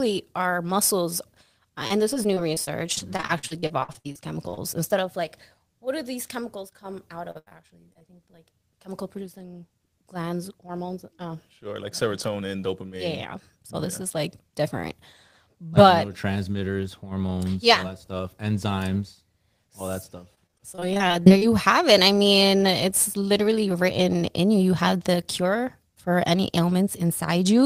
our muscles. Uh, and this is new research mm-hmm. that actually give off these chemicals instead of like, what do these chemicals come out of actually? I think like chemical producing glands, hormones. Uh, sure, like serotonin, dopamine. Yeah. yeah. So yeah. this is like different but neurotransmitters, hormones, yeah. all that stuff, enzymes, all that stuff. So yeah, there you have it. I mean, it's literally written in you. You have the cure for any ailments inside you.